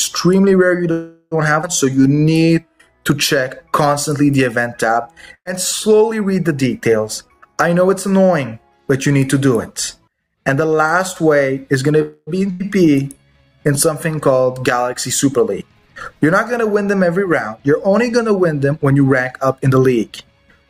extremely rare you don't have one, so you need to check constantly the event tab and slowly read the details. I know it's annoying, but you need to do it. And the last way is going to be in PvP in something called Galaxy Super League. You're not going to win them every round. You're only going to win them when you rank up in the league.